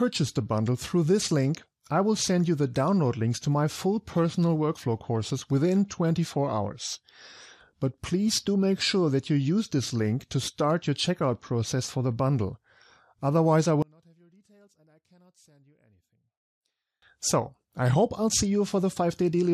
purchase the bundle through this link, I will send you the download links to my full personal workflow courses within 24 hours. But please do make sure that you use this link to start your checkout process for the bundle. Otherwise, I will not have your details and I cannot send you anything. So, I hope I'll see you for the 5DayDeal